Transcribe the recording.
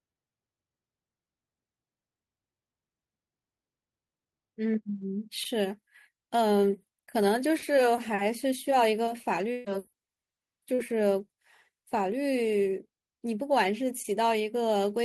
嗯，嗯是，嗯，可能就是还是需要一个法律的，就是法律，你不管是起到一个规